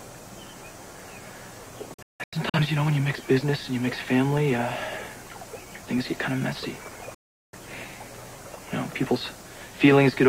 I guess sometimes, you know, when you mix business and you mix family, uh, things get kind of messy. You know, people's feelings get